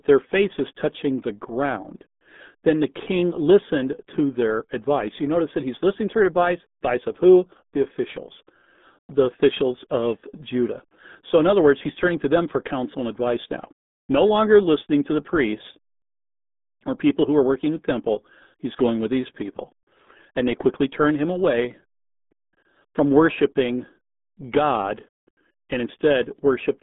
their faces touching the ground. Then the king listened to their advice. You notice that he's listening to their advice. Advice of who? The officials the officials of Judah. So, in other words, he's turning to them for counsel and advice now. No longer listening to the priests or people who are working the temple, he's going with these people. And they quickly turn him away from worshiping God and instead worship